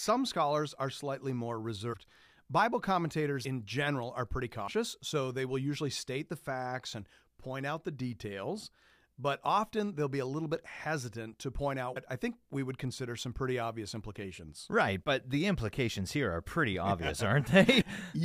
some scholars are slightly more reserved. Bible commentators in general are pretty cautious, so they will usually state the facts and point out the details but often they'll be a little bit hesitant to point out what I think we would consider some pretty obvious implications. Right, but the implications here are pretty obvious, aren't they?